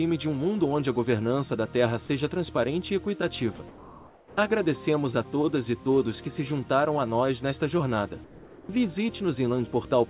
de um mundo onde a governança da Terra seja transparente e equitativa. Agradecemos a todas e todos que se juntaram a nós nesta jornada. Visite-nos em landportal.org